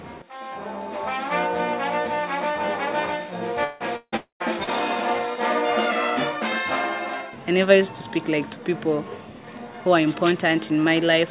I never used to speak like to people who are important in my life,